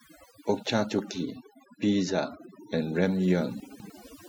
Ochazuke Pizza and Ramyeon